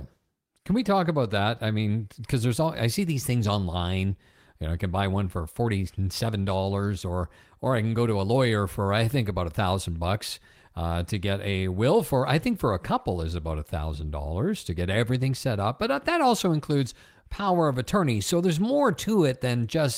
Can we talk about that? I mean, because there's all I see these things online you know, I can buy one for forty-seven dollars, or or I can go to a lawyer for I think about a thousand bucks uh, to get a will for I think for a couple is about a thousand dollars to get everything set up. But uh, that also includes power of attorney, so there's more to it than just